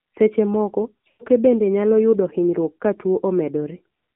seche moko, choke bende nyalo yudo hinyruok ka tuo omedore